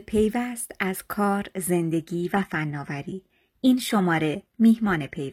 پیوست از کار زندگی و فناوری این شماره میهمان